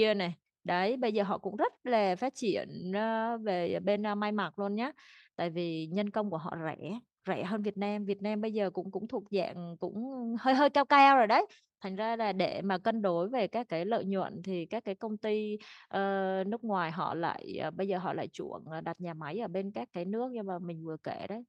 này đấy bây giờ họ cũng rất là phát triển ờ, về ờ, bên ờ, may mặc luôn nhé, tại vì nhân công của họ rẻ rẻ hơn Việt Nam Việt Nam bây giờ cũng cũng thuộc dạng cũng hơi hơi cao cao rồi đấy thành ra là để mà cân đối về các cái lợi nhuận thì các cái công ty ờ, nước ngoài họ lại ờ, bây giờ họ lại chuộng ờ, đặt nhà máy ở bên các cái nước nhưng mà mình vừa kể đấy